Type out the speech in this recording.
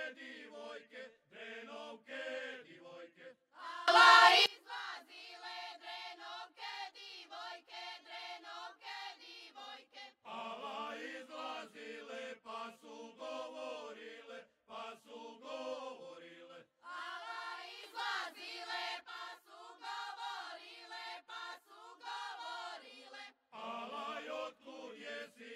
djevojke, drenovke divojke. Ala izlazile drenovke divojke, drenovke divojke. Ala izlazile pa su govorile, pa su govorile. Ala izlazile pa su govorile, pa su govorile. Ala jotku jesi